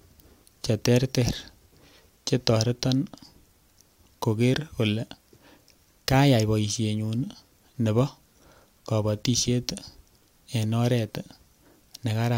cheterter chetoreton koker kole kayai boisienyun ne bo kobotisiet en oret nekararan